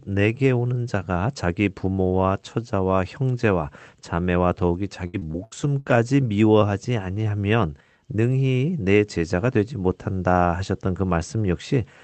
내게 오는 자가 자기 부모와 처자와 형제와 자매와 더욱이 자기 목숨까지 미워하지 아니하면 능히 내 제자가 되지 못한다 하셨던 그 말씀 역시